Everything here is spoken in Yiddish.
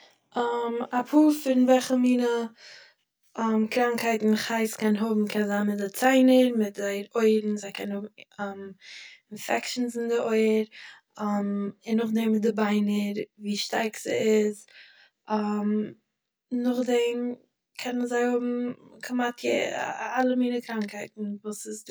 א פאר פון וועלכע מינע קראנקייטן חיות קענען האבן קען זיין אין די ציינער מיט זייער אויערן, זיי קענען האבן אינפעקשעינס אין די אויער נאכדעם די ביינער ווי שטארק ס'איז נאכדעם קענען זיי האבן כמעט ----א--- אלע מינע קראנקייטן וואס ס'איז דא.